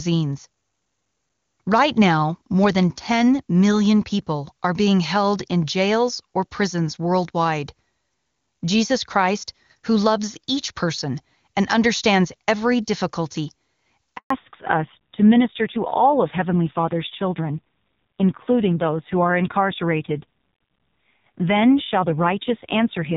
Magazines. Right now, more than 10 million people are being held in jails or prisons worldwide. Jesus Christ, who loves each person and understands every difficulty, asks us to minister to all of Heavenly Father's children, including those who are incarcerated. Then shall the righteous answer